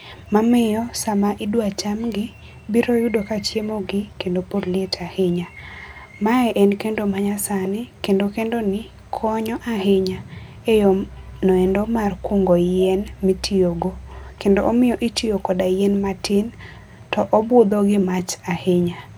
mamiyo sama idwa chamgi biro yudo ka chiemo gi kendo pod liet ahinya. Mae en kendo manyasani kendo kendo ni konyo ahinya e yonoendo mar kugo yien ma itiyo go kendo omiyo itiyo koda yien matin kendo obudho gi mach ahinya